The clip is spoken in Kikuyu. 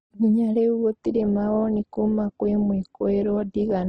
Nginya rĩu gutire mawoni kuma kwa mwikoweruo Ndigana